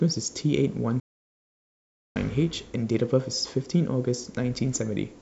IS T eight one nine H and Date of birth IS fifteen August nineteen seventy